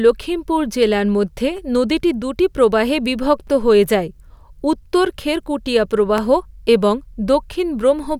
লখিমপুর জেলার মধ্যে নদীটি দুটি প্রবাহে বিভক্ত হয়ে যায় উত্তর খেরকুটিয়া প্রবাহ এবং দক্ষিণ ব্রহ্মপুত্র